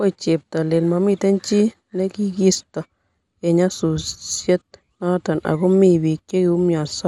woi cheptailel!mamiten chi negisitoo eng nyasusiet noto, anga mi biik chegiumiansoo